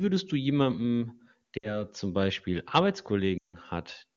würdest du jemandem, der zum Beispiel Arbeitskollegen hat,